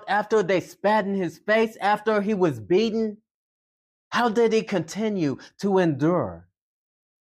after they spat in his face, after he was beaten, how did he continue to endure?